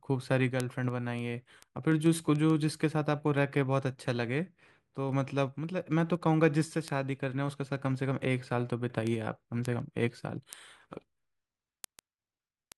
खूब सारी गर्लफ्रेंड बनाइए और फिर जिसको जो जिसके साथ आपको रह के बहुत अच्छा लगे तो मतलब मतलब मैं तो कहूंगा जिससे शादी करना है उसके साथ कम से कम एक साल तो बिताइए आप कम से कम एक साल